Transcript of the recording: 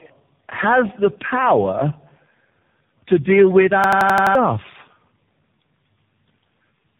has the power to deal with our stuff.